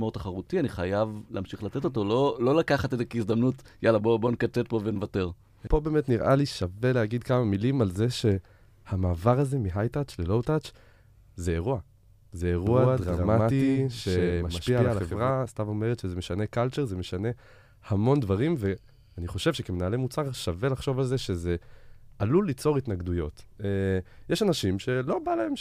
תחרותי, אני חייב להמשיך לתת אותו, לא, לא לקחת את זה כהזדמנות, יאללה, בואו בוא נקצץ פה ונוותר. פה באמת נראה לי שווה להגיד כמה מילים על זה שהמעבר הזה מהי-טאץ' ללואו-טאץ' זה אירוע. זה אירוע דרמטי שמשפיע על החברה, סתיו אומרת שזה משנה קלצ'ר, זה משנה המון דברים, ואני חושב שכמנהלי מוצר שווה לחשוב על זה שזה עלול ליצור התנגדויות. Uh, יש אנשים שלא בא להם